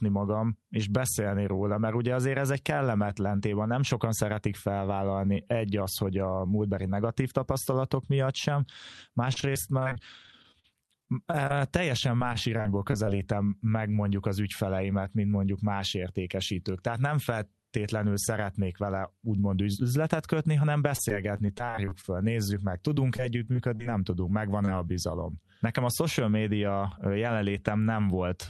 magam, és beszélni róla, mert ugye azért ez egy kellemetlen téma, nem sokan szeretik felvállalni. Egy az, hogy a múltbeli negatív tapasztalatok miatt sem, másrészt meg e, teljesen más irányból közelítem meg mondjuk az ügyfeleimet, mint mondjuk más értékesítők. Tehát nem fel, feltétlenül szeretnék vele úgymond üzletet kötni, hanem beszélgetni, tárjuk föl, nézzük meg, tudunk együttműködni, nem tudunk, megvan-e a bizalom. Nekem a social média jelenlétem nem volt